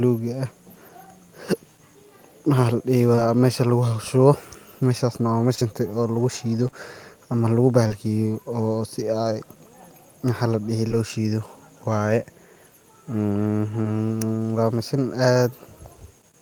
buluuga aah maxa laa dihii waa meshaa laguu shuuwo meshaas na waa meshaa oo laguu shiido ama laguu bahalkiyeeyo oo sii aay maxa laa dihii loo shiido waaye. eheeeee waa machine aad